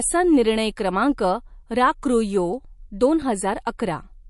शासन निर्णय क्रमांक राकृयो दोन हजार अकरा